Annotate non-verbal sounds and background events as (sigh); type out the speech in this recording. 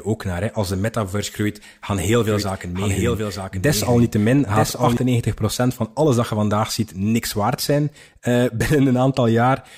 ook naar. Hè. Als de metaverse groeit, gaan heel veel zaken meegroeien. Desalniettemin gaat 98% van alles dat je vandaag ziet niks waard zijn eh, (laughs) binnen een aantal jaar.